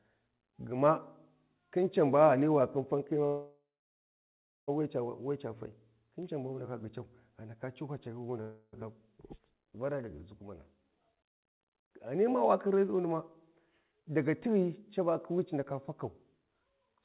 gma khin ca ba Ghani wa khin fulkayu wuya ca fai khin can ba wi ndaka gyican a ndaka cu hacakai wi wu ndaka vara daga di zhukumana Ghani ma wa khin rediyo nima daga tighi caba khiwi ci ndaka fakau